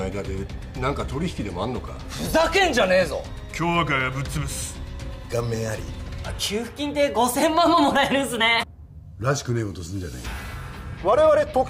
間で何か取引でもあんのかふざけんじゃねえぞ今日は会はぶっ潰す顔面あり給付金って5000万ももらえるんすねらしくねえことすんじゃねえ我々特